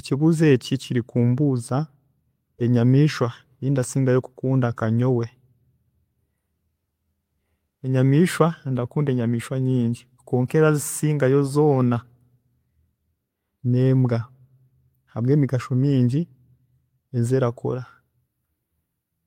﻿Ekibuuzo eki kiri kumbuuza enyamiishwa eyi ndasingayo kukunda nkanyowe, enyamiishwa nadukunda enyamiishwa nyingi kwonka erazisingayo zoona, n'embwa habwemigasho nyingi ezi erakora.